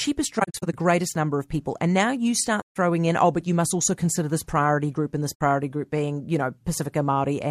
cheapest drugs for the greatest number of people, and now you start throwing in, oh, but you must also consider this priority group and this priority group being, you know, Pacifica Māori